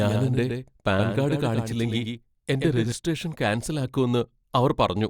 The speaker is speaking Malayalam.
ഞാൻ എന്റെ പാൻ കാഡ് കാണിച്ചില്ലെങ്കി എന്റെ രജിസ്ട്രേഷൻ ക്യാൻസൽ ആക്കുന്ന് അവർ പറഞ്ഞു.